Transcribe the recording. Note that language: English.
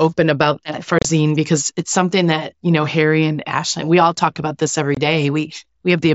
open about that, Farzin, because it's something that, you know, Harry and Ashley, we all talk about this every day. We we have the